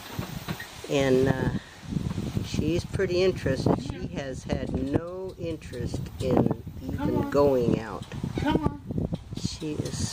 And uh, she's pretty interested. She has had no interest in even going out. Come on. She is